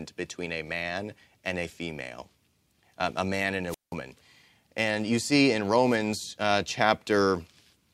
between a man and a female, um, a man and woman. And you see in Romans uh, chapter